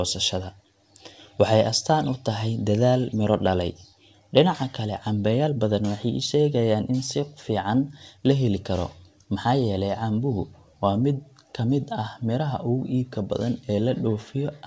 goosashada. Waxay astaan u tahay dadaal miro dhalay. Dhinaca kale, cambayaal badan waxay ii sheegayaan in suuq fiican la heli karo, maxaa yeelay cambuhu waa mid ka mid ah miraha ugu iibka badan ee la dhoofiyo